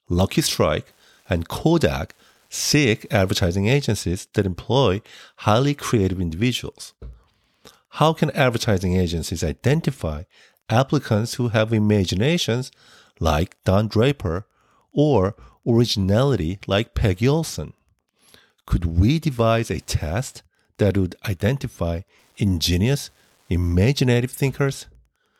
Lucky Strike, and Kodak seek advertising agencies that employ highly creative individuals. How can advertising agencies identify applicants who have imaginations like Don Draper or originality like Peggy Olson? Could we devise a test that would identify ingenious, imaginative thinkers?